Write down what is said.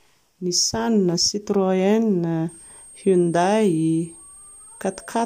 Nissan, Citroen, Hyundai, quat-quatre,